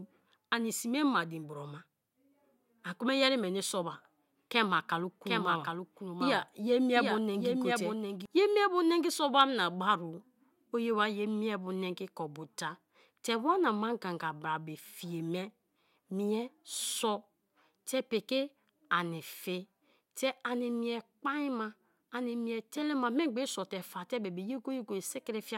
ani me mai din bro ma an kuma iyeri meki so ba ke mai kalu knomaba yea iye mie bunengi go te; ye mie bunengi so wama baro; oye wa ye mie bunengi ke obu da te wana ana ganga bra be fime mie sor te piki ani fi te ani mie kpain ma, ani mie telema; memgba isor te fia te bebe ye go- go-e sikri fia